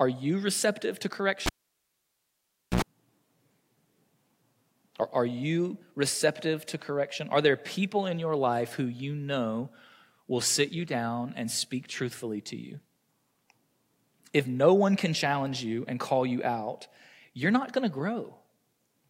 Are you receptive to correction? Are, you receptive to correction? Are there people in your life who you know will sit you down and speak truthfully to you? if no one can challenge you and call you out, you're not going to grow.